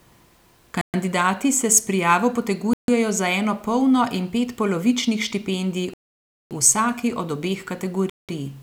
Kandidati se s prijavo potegujejo za eno polno in pet polovičnih štipendij v vsaki od obeh kategorij.